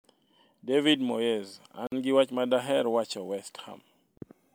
David Moyes: An gi wach ma daher wacho West Ham